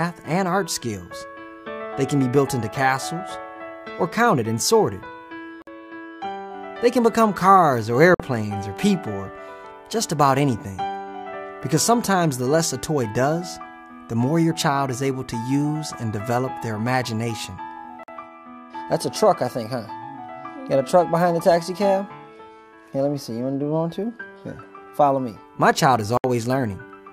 and art skills. They can be built into castles or counted and sorted. They can become cars or airplanes or people or just about anything. Because sometimes the less a toy does, the more your child is able to use and develop their imagination. That's a truck, I think, huh? Got a truck behind the taxi cab? Hey, let me see. You want to do one too? Yeah. Follow me. My child is always learning,